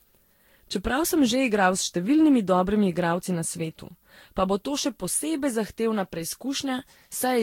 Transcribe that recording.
Čeprav sem že igral s številnimi dobrimi igralci na svetu, pa bo to še posebej zahtevna preizkušnja, saj